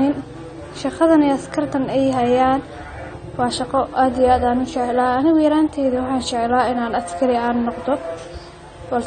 shaqadan ey askarta ey hayan wa shaqo aad iyo aad aan ujecla anigu yaranteydhi waxan jecla inan askari aan noqdo balse